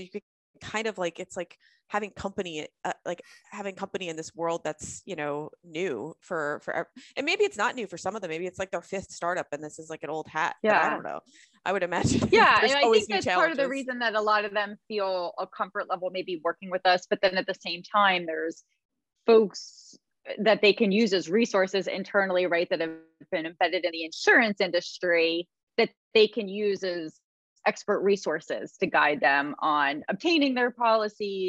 you could kind of like it's like having company uh, like having company in this world that's you know new for for and maybe it's not new for some of them maybe it's like their fifth startup and this is like an old hat yeah i don't know i would imagine yeah and i think that's part of the reason that a lot of them feel a comfort level maybe working with us but then at the same time there's folks that they can use as resources internally right that have been embedded in the insurance industry that they can use as expert resources to guide them on obtaining their policies